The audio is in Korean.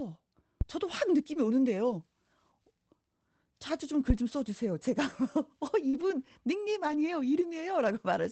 저도 확 느낌이 오는데요. 자주 좀 글좀 좀 써주세요. 제가, 어, 이분 닉님 아니에요. 이름이에요. 라고 말할